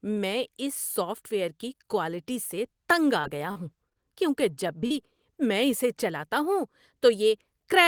میں اس software کی کوالٹی سے تنگ آ گیا ہوں کیونکہ جب بھی میں اسے چلاتا ہوں تو یہ کریش